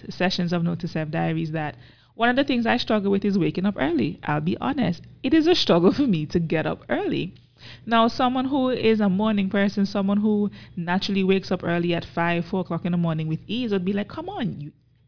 sessions of Note to Self Diaries that one of the things I struggle with is waking up early. I'll be honest, it is a struggle for me to get up early. Now, someone who is a morning person, someone who naturally wakes up early at five, four o'clock in the morning with ease would be like, come on, you,